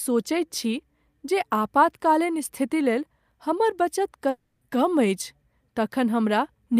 सोचैत छी जे आपातकालीन स्थिति लेल हमर बचत कम अछि तखन हमरा